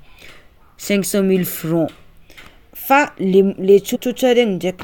cinq cent mille franc fa le le tsotratsotra regny ndraiky